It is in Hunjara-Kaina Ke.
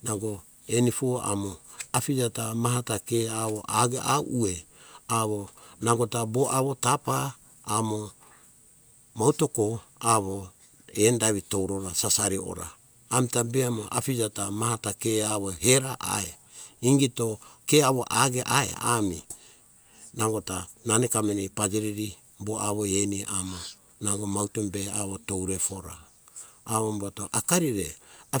Nango enifu amo afija ta maha ke awo ake aueh awo nangota boavo tapa amo mauteko awo enda evi tourora sasari ora amita be amo afija ta maha ta ke aki hera ai ingito ke awo ake ai ami nangota nameni kamameni pajireri boawo eni amo nango mautebe awo toure fora. Avomboto akari re